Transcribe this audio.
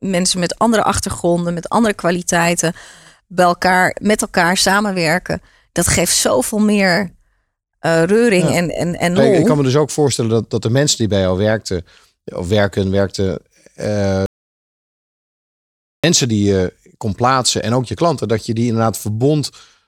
mensen met andere achtergronden, met andere kwaliteiten bij elkaar, met elkaar samenwerken. Dat geeft zoveel meer eh, reuring en, en, en lol. Ik, kan me dus ook voorstellen dat, dat de mensen die bij jou werkten, of werken, werkten, de, mensen die je kon plaatsen en ook je klanten, dat je die inderdaad verbond